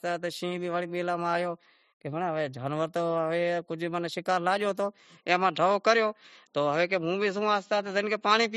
آہستے وڑے بیلاں ماہ آیو جانور تو ماناں کجھ شکار لاگیو ہتو تے ماں ڈھو کریو ہوے ہوں بھی زوئاں آہستے آہستے پانڑی